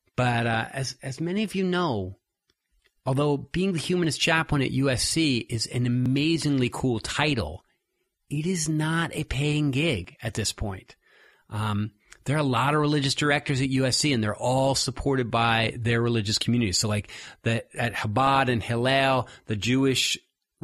But uh, as as many of you know, although being the humanist chaplain at USC is an amazingly cool title, it is not a paying gig at this point. Um, there are a lot of religious directors at USC, and they're all supported by their religious communities. So, like the, at Chabad and Hillel, the Jewish